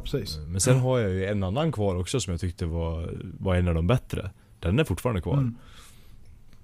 precis. Men sen har jag ju en annan kvar också som jag tyckte var, var en av de bättre. Den är fortfarande kvar. Mm.